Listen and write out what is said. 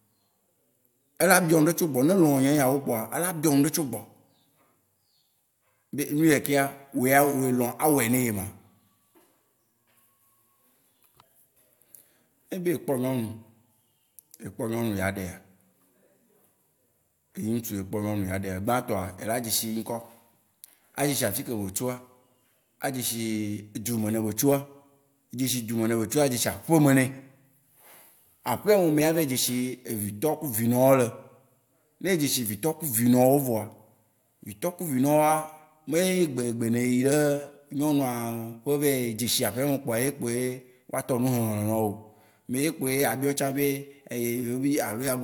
Ela biɔ nuɖe tso gbɔwo, ne elɔ nyanyawo kpoa, ela biɔ nuɖe tso gbɔwo be enu yakea woya elɔ awɔe ne ye ma. Nenyi be ekpɔ nyɔnu dza ɖea, ewò nustu ekpɔ nyɔnu dza ɖea, gbãtɔa ela dze shi nyikɔ, adze shi afike be tsoa. A dze shi edzu yime ne be tsoa, adze shi du yime ne be tsoa, adze shi aƒe me ne. Aƒea me mi ya vayi dze shi evitɔ ku vinɔ wó le. Ne edze si vitɔ ku vinɔ wó vɔa, vitɔ ku vinɔ wóa, ne gbeyigbe ne ele nyɔnua tsɔ vayi dze shi aƒe me kpoa ye kpoe woa tɔ nu hlehle na wò oo. Me ye kpoe abiɔ tsã be alo yea gblɔ